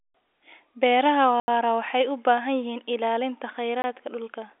Beeraha waara waxay u baahan yihiin ilaalinta khayraadka dhulka.